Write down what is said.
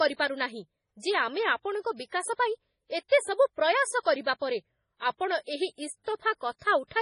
କରିପାରୁ ନାହିଁ ଯେ ଆମେ ଆପଣଙ୍କ ବିକାଶ ପାଇଁ ଏତେ ସବୁ ପ୍ରୟାସ କରିବା ପରେ, ଆପଣ ଏହି ଇସ୍ତଫା କଥା ଉଠାଇ